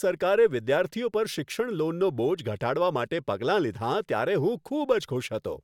સરકારે વિદ્યાર્થીઓ પર શિક્ષણ લોનનો બોજ ઘટાડવા માટે પગલાં લીધાં ત્યારે હું ખૂબ જ ખુશ હતો.